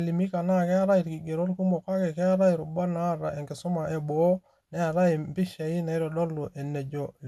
Elimika, naa keeta irkigerot kumok kake keeta rubat naata enkisuma eboo, neeta mpishai naaitodolu enejo